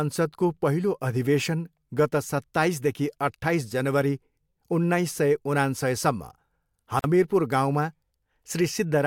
संसद्को पहिलो अधिवेशन गत सत्ताइसदेखि अट्ठाइस जनवरी उन्नाइस सय उनान्सयसम्म हमिरपुर गाउँमा श्री सिद्धराज